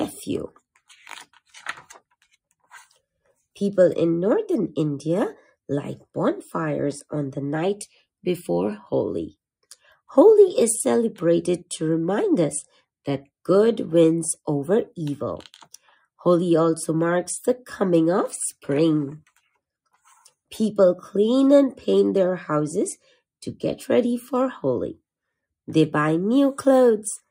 nephew. People in northern India light bonfires on the night before Holi. Holi is celebrated to remind us that good wins over evil. Holi also marks the coming of spring. People clean and paint their houses to get ready for Holi. They buy new clothes,